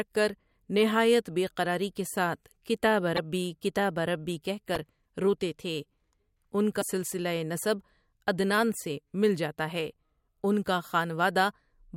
رکھ کر نہایت بے قراری کے ساتھ کتاب ربی کتاب ربی کہہ کر روتے تھے ان سلسلہ نسب عدنان سے مل جاتا ہے، ان کا خانوادہ